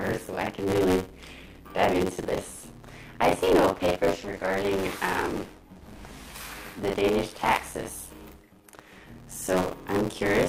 so I can really dive into this. I see no papers regarding um, the Danish taxes so I'm curious